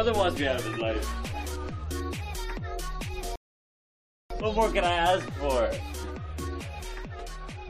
wants me out of his life. What more can I ask for?